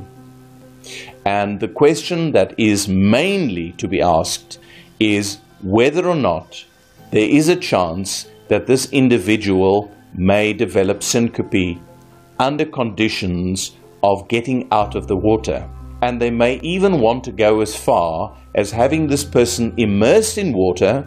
And the question that is mainly to be asked is whether or not there is a chance that this individual may develop syncope under conditions of getting out of the water. And they may even want to go as far as having this person immersed in water,